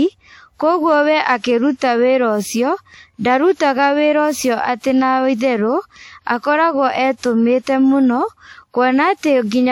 koguo we akĩruta wĩra ũcio, ndarutaga wĩra ũcio atĩ na itherũ, akoragwo etũmĩte mũno, kuona atĩ nginya